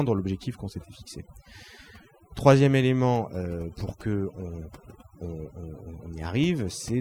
l'objectif qu'on s'était fixé. Troisième élément euh, pour que on, y arrive, c'est